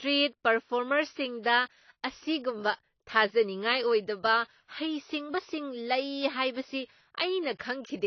Street ꯄꯔꯐꯣꯔꯃꯔꯁꯤꯡꯗ ꯑꯁꯤꯒꯨꯝꯕ ꯊꯥꯖꯅꯤꯡꯉꯥꯏ ꯑꯣꯏꯗꯕ ꯍꯩꯁꯤꯡꯕꯁꯤꯡ ꯂꯩ ꯍꯥꯏꯕꯁꯤ ꯑꯩꯅ ꯈꯪꯈꯤꯗꯦ꯫